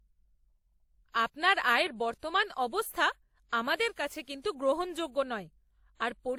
আপনার আয়ের বর্তমান অবস্থা আমাদের কাছে কিন্তু গ্রহণযোগ্য নয় আর